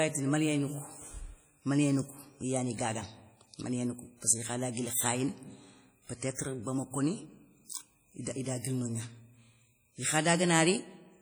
oraytini malieni kou, malieni kou iyani gagana, malieni kou passkeu ikha day guili khayni, peu tétre bamako ni, ida guili nogna. Ikha dagana ri,